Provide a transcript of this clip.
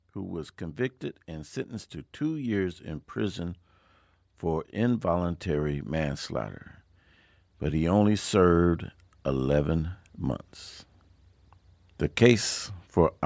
who was convicted and sentenced to two years in prison for involuntary manslaughter, but he only served 11 months. The case for